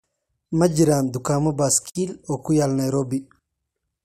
ma jiraan dukaamo baaskiil oo ku yaal nairobi